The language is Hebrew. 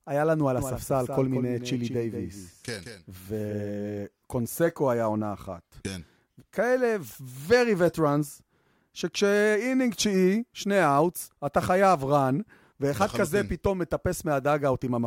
היה לנו על הספסל כל מיני צ'ילי דייוויס. כן. וקונסקו היה עונה אחת. כן. כאלה very veterans, שכשאינינג תשיעי, שני אאוטס, אתה חייב רן, ואחד לחלוטין. כזה פתאום מטפס מהדאג אאוט עם